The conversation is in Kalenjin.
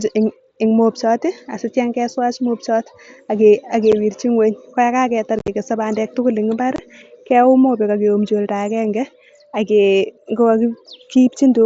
en mobchat akitya keswach mobchot akewirchi ngeenyakekese bandek tuguk en imbar keyum mobek akeyumchi olda agenge ageibchi